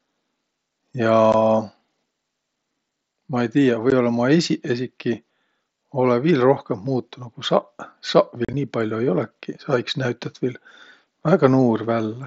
Jaa, ma ei tiiäq, või-ollaq ma esiq esiki olõ viil rohkõmb muutunuq ku saq. Saq viil nii pal'o ei olõki. Sa iks näütät viil väega nuur vällä.